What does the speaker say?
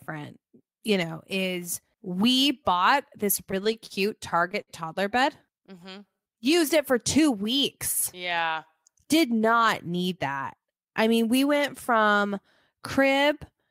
different, you know, is we bought this really cute Target toddler bed. Mm-hmm. Used it for two weeks. Yeah. Did not need that. I mean, we went from crib